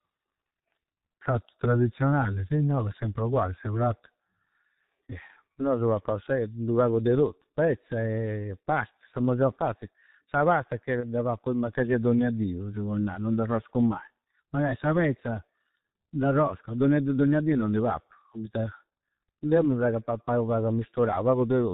Prattu tradizionnallisi, innoga sempri uguallu su prattu. Nosu pappausu se. U pagu de tottu. Pezza e pasta, sa maggior parti. Sa pasta è che da pappu, mancai sia n'ogna di si poi nai. Non d'orroscu mai. Ma è sa pezza, d'orroschu. D'ogna di, d'ogna di, non di pappu. Poitta. Deu mi praghi pappai u pagu ammesturau, u pagu de